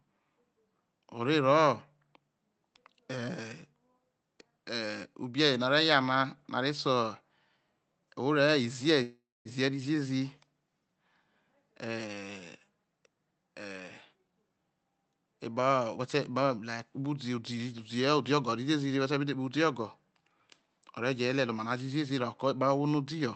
o̠ re̠ rro̠ eh ee eh ubie̠we̠ no̠ o̠ reya na no arese oroho izie izie o rejo ziezi e e e e epao whete epao like epao udi udi ogo rro ziezi re whe te be da epao udi ogo ore je̠ jo̠ oma na jo ziezi roke epaohwo no̠ odiho